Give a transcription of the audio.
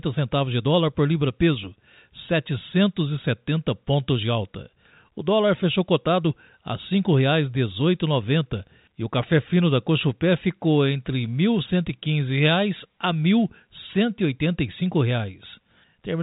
centavos de dólar por libra peso, 770 pontos de alta. O dólar fechou cotado a R$ 5,1890 e o café fino da Cochupé ficou entre R$ 1.115 a R$ 1.185.